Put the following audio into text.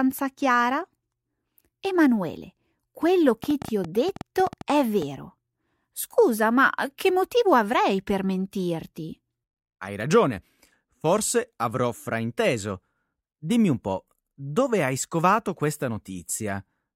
chiara? Emanuele, quello che ti ho detto è vero. Scusa, ma che motivo avrei per mentirti? Hai ragione. Forse avrò frainteso. Dimmi un po', dove hai scovato questa notizia?